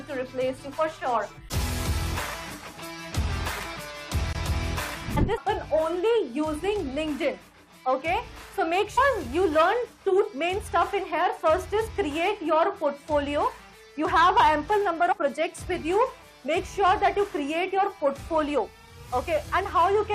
to replace you for sure. And this happen only using LinkedIn. Okay, so make sure you learn two main stuff in here. First is create your portfolio. You have ample number of projects with you. Make sure that you create your portfolio. Okay, and how you can